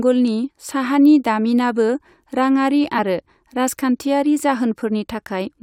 बेंगलनि साहानि दामिनाबो राङारि आरो राजखान्थियारि जाहोनफोरनि थाखाय